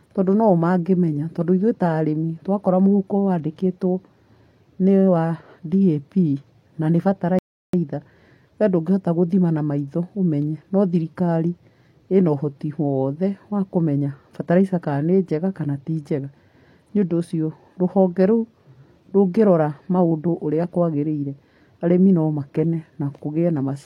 tondũ no o mangĩmenya. Tondũ ithuĩ ta arĩmi twakora mũhuko wandĩkĩtwo nĩwa DAP na nĩ bataraitha we ndũngĩhota gũthima na maitho ũmenye no thirikari ina ũhoti wothe wa kũmenya bataraitha ka nĩ njega kana ti njega,. Nĩũndũ ũcio rũhonge rũu rũngĩrora maũndũ ũrĩa kwagĩrĩire arĩmi no makene na kũgiĩ na